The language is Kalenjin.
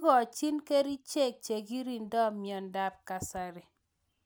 Ikochin kerixhek chekirindoi mnyendo ab kasari.